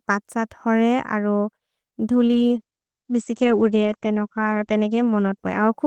पत् सत् होरे। अरो धुलि बेसिके उदे तेनोक तेनेके मनतोए औ